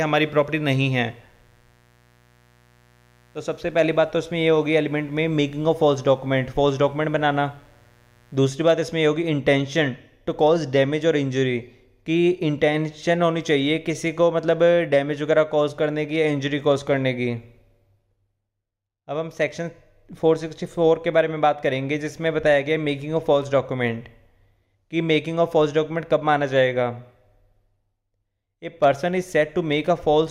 हमारी प्रॉपर्टी नहीं है तो सबसे पहली बात तो इसमें ये होगी एलिमेंट में making of false document false document बनाना दूसरी बात इसमें ये होगी इंटेंशन टू कॉज डैमेज और इंजरी कि इंटेंशन होनी चाहिए किसी को मतलब डैमेज वगैरह कॉज करने की या इंजरी कॉज करने की अब हम सेक्शन 464 के बारे में बात करेंगे जिसमें बताया गया मेकिंग ऑफ फॉल्स डॉक्यूमेंट कि मेकिंग ऑफ फॉल्स डॉक्यूमेंट कब माना जाएगा a person is set to make a false